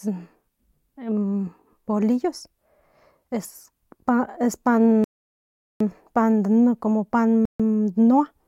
bolillos es como pan danua